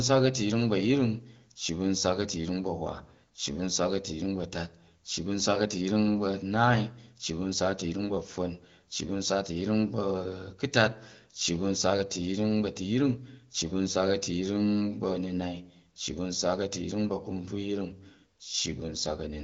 nswak a̱tuyring bu̱ a̱yring, cci bu̱ nswak a̱tuyring bu̱ a̱hwa, cci bu̱ nswak a̱tuyring bu̱ a̱tat, cci bu̱ nswak a̱tuyring bu̱ a̱naai, cci bu̱ nswak a̱tuyring bu̱ a̱pffon, cci bu̱ nswak a̱tuyring bu̱ a̱kutat cci bu̱ nswak a̱tuyring bu̱ a̱tuyring, cci bu̱ nswak a̱tuyring bu̱ a̱nunai, cci bu̱ nswak a̱tuyring bu̱ akunbvuyring, cci bu̱ nswak